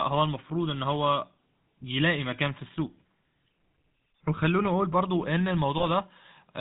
فهو المفروض ان هو يلاقي مكان في السوق وخلونا اقول برضو ان الموضوع ده